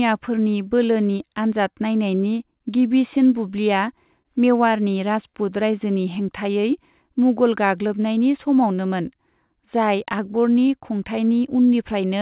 रौनियाफोरनि बोलोनि आनजाद नायनायनि गिबिसिन बुब्लिया मेवाड़नि राजपूत रायजोनि हेंथायै मुगल गाग्लोबनायनि समावनोमोन, जाय आकबरनि खुंथायनि उननिफ्रायनो